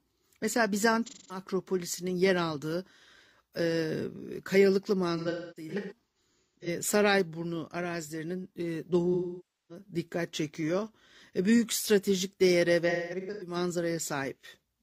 Mesela Bizantiyon Akropolisi'nin yer aldığı kayalıklı manzarasıyla Sarayburnu arazilerinin doğu dikkat çekiyor. Büyük stratejik değere ve harika bir manzaraya sahip